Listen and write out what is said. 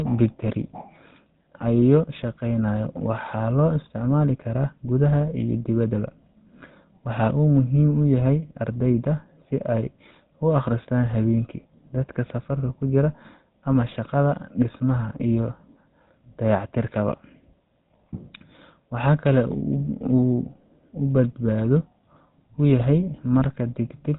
bitiri ayo shaqeynayo, waxaa loo isticmaalika karaa gudaha iyo dibada ba, wuxuu muhim uyahay ardeyda si ay u aqristan haweenki, dadka safarka kujira ama shaqada dhismaha iyo dayac tirkaba, waxakake u ubadbaado uyahay marka degdeg